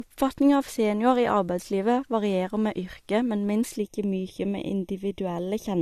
Oppfatninga av seniorar i arbeidslivet varierer med yrke, men minst like mykje med individuelle